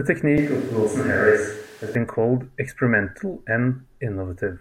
technique of Wilson Harris has been called experimental and innovative.